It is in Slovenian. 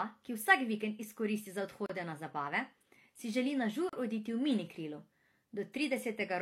ki vsak vikend izkoristi za odhode na zabave, si želi na žur oditi v mini krilu, do tridesetega